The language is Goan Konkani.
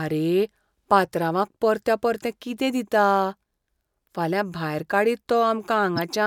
आरे, पात्रांवाक परत्या परतें कितें दिता? फाल्यां भायर काडीत तो आमकां हांगाच्यान.